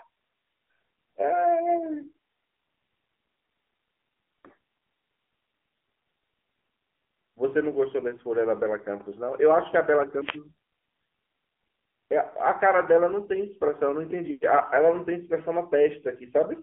Ah, Você não gostou da escolha da Bela Campos, não? Eu acho que a Bela Campos, é- a cara dela não tem expressão, eu não entendi. A- ela não tem expressão na testa aqui, sabe?